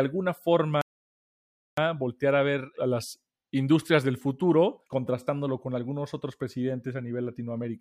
alguna forma voltear a ver a las industrias del futuro, contrastándolo con algunos otros presidentes a nivel Latinoamérica.